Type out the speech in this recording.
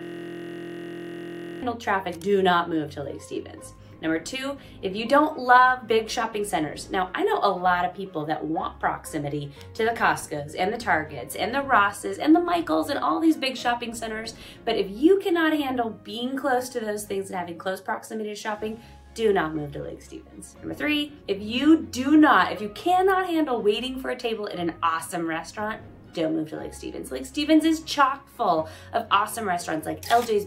handle traffic, do not move to Lake Stevens. Number two, if you don't love big shopping centers, now I know a lot of people that want proximity to the Costco's and the Targets and the Ross's and the Michaels and all these big shopping centers, but if you cannot handle being close to those things and having close proximity to shopping, do not move to Lake Stevens. Number three, if you do not, if you cannot handle waiting for a table at an awesome restaurant, don't move to Lake Stevens. Lake Stevens is chock full of awesome restaurants like LJ's